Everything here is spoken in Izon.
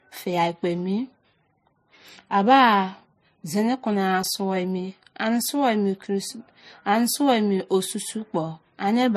fiya kpe emi. aba zene kona suwei emi ani suwei emi osusu kpo ane